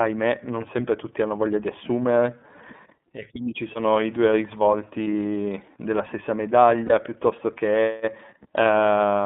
ahimè, non sempre tutti hanno voglia di assumere. E quindi ci sono i due risvolti della stessa medaglia, piuttosto che eh,